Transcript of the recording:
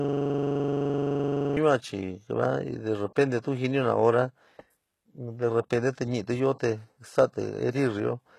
jiun yuua chi de repente nojini ño ñaun hora de iponte te ñiti te ñoo te saditi heit ño